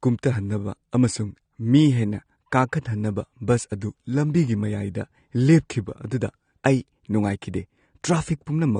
ꯀꯨꯝꯊꯍꯟꯅꯕ ꯑꯃꯁꯨꯡ ꯃꯤ ꯍꯦꯟꯅ ꯀꯥꯈꯠꯍꯟꯅꯕ ꯕꯁ ꯑꯗꯨ ꯂꯝꯕꯤꯒꯤ ꯃꯌꯥꯏꯗ ꯂꯦꯞꯈꯤꯕ ꯑꯗꯨꯗ ꯑꯩ ꯅꯨꯡꯉꯥꯏꯈꯤꯗꯦ꯫ ꯇ꯭ꯔꯥꯐꯤꯛ ꯄꯨꯝꯅꯃꯛ